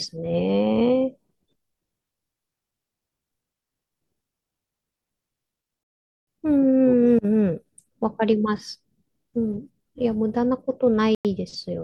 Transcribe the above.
すね。うんうんうんうん。わかります。うん。いや、無駄なことないですよ